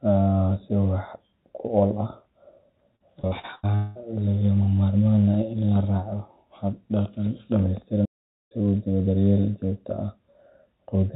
si wax ku ool ah, waxaa lagama maarmaan ah in la raaco hab-dhaqan dhameystiran isugu jira daryeel joogto ah, quudin